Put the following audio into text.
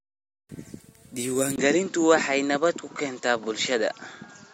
Diiwaangelintu waxay nabad ku keentaa bulshada.